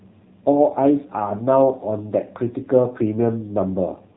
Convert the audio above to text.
all eyes are now on that critical premium number